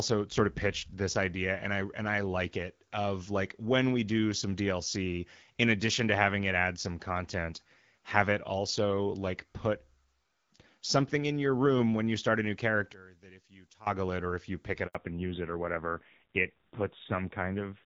also sort of pitched this idea, and I and I like it of like when we do some DLC, in addition to having it add some content, have it also like put something in your room when you start a new character that if you toggle it or if you pick it up and use it or whatever, it puts some kind of